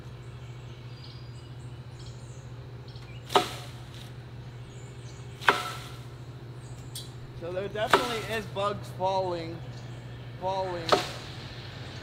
So there definitely is bugs falling.